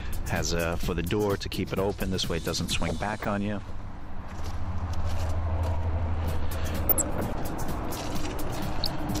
Has a, uh, for the door to keep it open, this way it doesn't swing back on you.